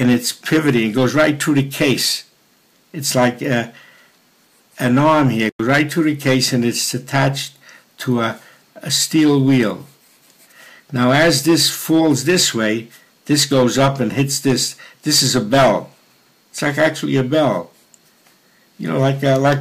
and it's pivoting. It goes right through the case. It's like a, an arm here, right through the case, and it's attached to a, a steel wheel. Now, as this falls this way, this goes up and hits this. This is a bell. It's like actually a bell. You know, like a, like